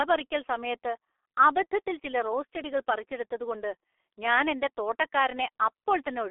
കളപറിക്കൽ സമയത്ത് അബദ്ധത്തിൽ ചില റോസ് ചെടികൾ പറിച്ചെടുത്തതുകൊണ്ട് ഞാൻ എന്‍റെ തോട്ടക്കാരനെ അപ്പോൾത്തന്നെ